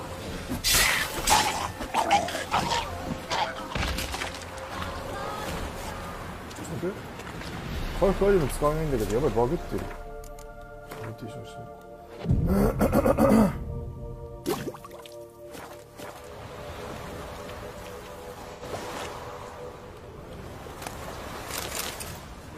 回復アイテム使えないんだけどやばいバグってるローテーションしてみようか